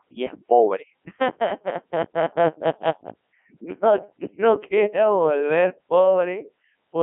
y es pobre. No, no quiero volver pobre